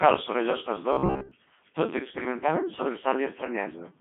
el sorollós pasdoble, tots experimentaven sobresalt i estranyesa.